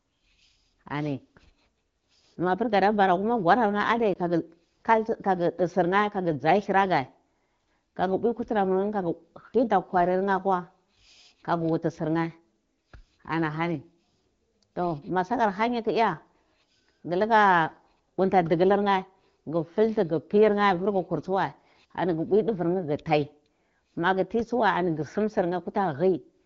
ani mapir gabara pir gwarar nheh advikalci aga du sir nheh aga dza hira gleh kaga pwi kuturamir nheh aga hinta kwarir nheh akwa kaga wuti sinne anahani to ma sakar hanyi kuga guluka bunta digilir nyeh gu filti gu pir nheh virka kuri tsuwai ani ghu pwi duvir nhehoni ghu tai maga ti tuswai gu